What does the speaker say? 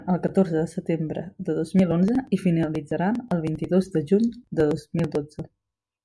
el catorze de setembre de dos mil onze i finalitzaran el vint-i-dos de juny de dos mil dotze.